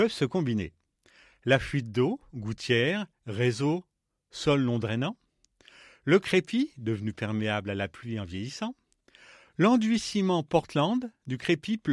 peuvent se combiner. La fuite d'eau, gouttière, réseau, sol non drainant, le crépi, devenu perméable à la pluie en vieillissant, l'enduit ciment Portland, du crépi